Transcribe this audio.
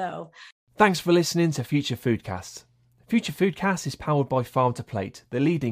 Thanks for listening to Future Foodcast. Future Foodcast is powered by Farm to Plate, the leading